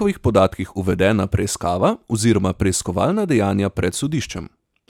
podatkih uvedena preiskava oziroma preiskovalna dejanja pred sodiščem.